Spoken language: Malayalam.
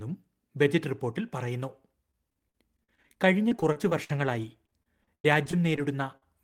ബജറ്റ് റിപ്പോർട്ടിൽ പറയുന്നു കഴിഞ്ഞ കുറച്ചു വർഷങ്ങളായി രാജ്യം നേരിടുന്ന